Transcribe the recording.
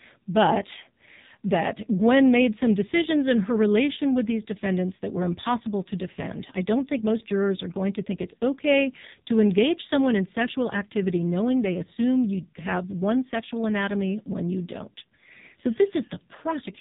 but that Gwen made some decisions in her relation with these defendants that were impossible to defend. I don't think most jurors are going to think it's okay to engage someone in sexual activity knowing they assume you have one sexual anatomy when you don't. So this is the prosecutor